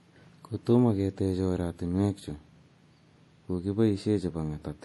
Kotomo ketech oratinwek chu, ko kikiboishee chebo ng;atatek